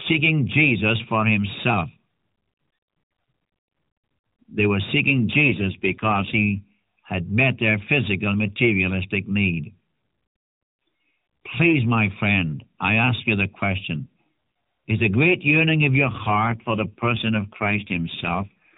seeking Jesus for himself. They were seeking Jesus because he had met their physical materialistic need. Please, my friend, I ask you the question is the great yearning of your heart for the person of Christ Himself?